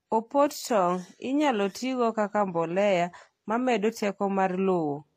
opot tong inyalo tigo kaka mbolea mamedo teko mr lowo